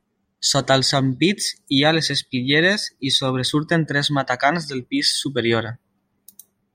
Sota els ampits hi ha les espitlleres i sobresurten tres matacans del pis superior.